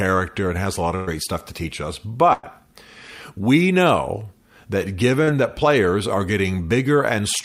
character, and has a lot of great stuff to teach us. But we know that given that players are getting bigger and